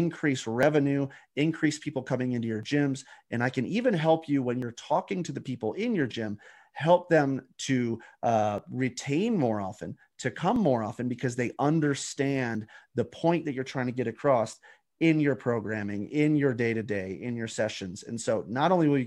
increase revenue, increase people coming into your gyms. And I can even help you when you're talking to the people in your gym help them to uh, retain more often, to come more often because they understand the point that you're trying to get across in your programming, in your day to day, in your sessions. And so not only will you